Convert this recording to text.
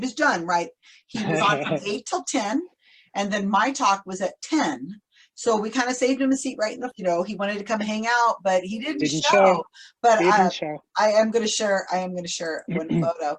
was done right he was on from 8 till 10 and then my talk was at 10 so we kind of saved him a seat right in the you know he wanted to come hang out but he didn't, didn't show. show. but didn't I, uh, show. I am going to share i am going to share one photo